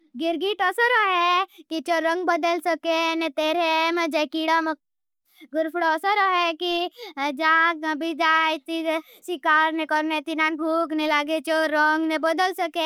गिर्गीट ओसर हो है कि चो रंग बदल सके। और तेरे में जाए कीड़ा मकुर्फड ओसर हो है। कि जाए भी जाए ती शिकार करने ती नान भूखने लागे चो रंग बदल सके।